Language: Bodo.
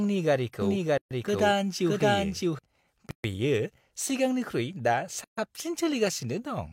आंनि गारिखौ गोदान जिउ होयो; बेयो सिगांनिख्रुइ दा साबसिन सोलिगासिनो दं।